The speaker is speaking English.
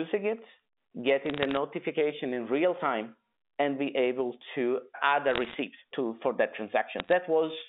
it, getting the notification in real time and be able to add a receipt to for that transaction. That was